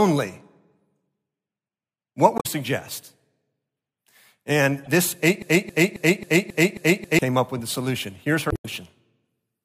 lonely. What suggest? And this eight came up with a solution. Here's her solution